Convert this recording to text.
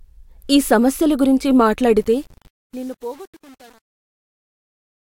ఈ సమస్యల గురించి మాట్లాడితే నిన్ను పోగొట్టుకుంటాననని భయంగా ఉంది.